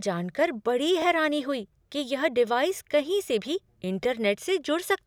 जान कर बड़ी हैरानी हुई कि यह डिवाइस कहीं से भी इंटरनेट से जुड़ सकता